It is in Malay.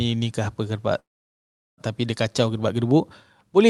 ni nikah apa kerbak tapi dia kacau kerbak gerbuk boleh